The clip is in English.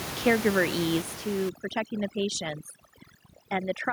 caregiver ease to protecting the patients and the trust